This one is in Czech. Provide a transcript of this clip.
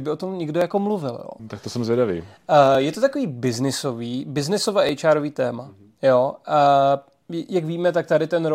by o tom někdo jako mluvil. Jo. Tak to jsem zvědavý. Uh, je to takový biznisový, biznisové HRový téma. Mm-hmm. Jo. Uh, jak víme, tak tady ten